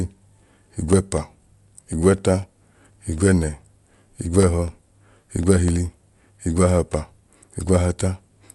igwẹpa igwẹẹta igwẹẹnẹ igwẹẹhọ igwẹẹhili igwaahapa igwaahata